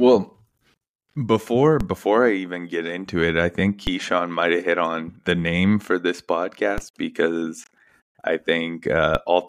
Well, before before I even get into it, I think Keyshawn might have hit on the name for this podcast because I think uh, all